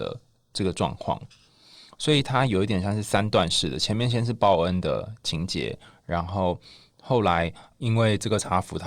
的这个状况，所以它有一点像是三段式的：前面先是报恩的情节，然后后来因为这个茶壶它